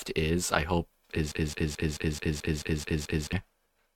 is, I hope, is